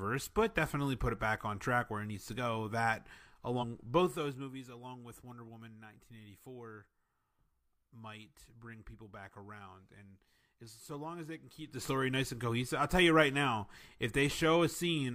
but definitely put it back on track where it needs to go. That along both those movies along with Wonder Woman 1984 might bring people back around and as, so long as they can keep the story nice and cohesive i'll tell you right now if they show a scene